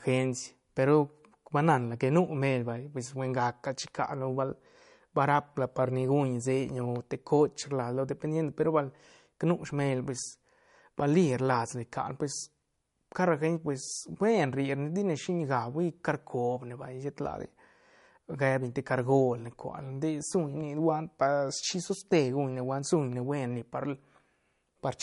agenci pe ru ba nan la que nu meil vay pues buen gac gal chicala o bal ba rap la ni guñ seiñ o te coch las la dependiendo pe ru bal nu smeil la pues bal li rlasla quia lane pues car agenci pues buen rri ne ti ne shiñga hui car coob ne vay shet ladi ge beñ de cargol ne cuala nde suñ nic guant pa shitoste guñ ne guant suñ ne buen li par- par